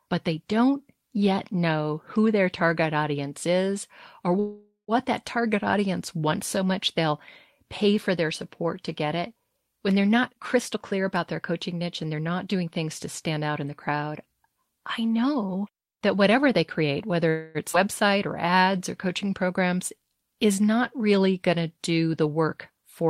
but they don't yet know who their target audience is or what that target audience wants so much they'll pay for their support to get it. When they're not crystal clear about their coaching niche and they're not doing things to stand out in the crowd, I know that whatever they create, whether it's website or ads or coaching programs, is not really going to do the work for